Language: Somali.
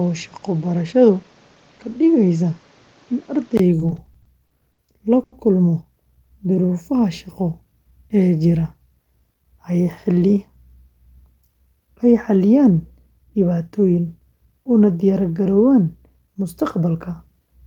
shaqo-barashadu ka dhigeyso in ardaygu la kulmo duruufaha shaqo ee jira, ay xalliyaan dhibaatooyin, una diyaargaroobaan mustaqbalka.